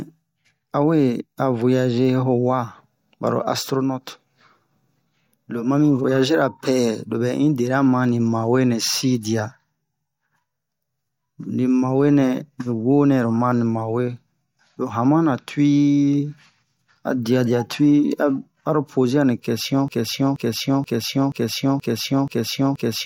a he a we voyager ho wa ɓaro astronaute lo mami voyage-ra pɛɛ loɓɛ in derura man ni mawe nɛ sin dia ni mawe nɛ ni wo nɛ lo manni ni mawe lo hanmanan tuwii a dia dia tuwi abe- aro pose'a ni question